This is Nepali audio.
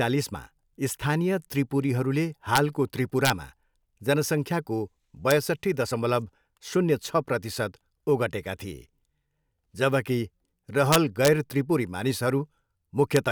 एकचालिसमा, स्थानीय त्रिपुरीहरूले हालको त्रिपुरामा जनसङ्ख्याको बयसट्ठी दसमलव शून्य छ प्रतिशत ओगटेका थिए जबकि रहल गैर त्रिपुरी मानिसहरू, मुख्यतया